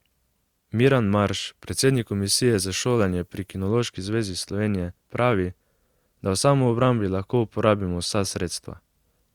Miran Marš, predsednik komisije za šolanje pri Kinološki zvezi Slovenije, pravi, da v samoobrambi lahko uporabimo vsa sredstva.